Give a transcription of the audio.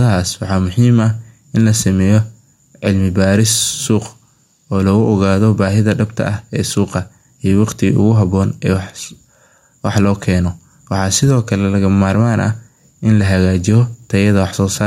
waxaa sithokale laga mamarmanka ah wax sosarka